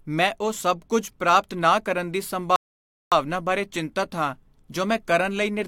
ਮੈਂ ਉਹ ਸਭ ਕੁੱਝ ਪ੍ਰਾਪਤ ਨਾ ਕਰਨ ਦੀ ਸੰਭਾਵਨਾ ਬਾਰੇ ਚਿੰਤਤ ਹਾਂ ਜੋ ਮੈਂ ਕਰਨ ਲਈ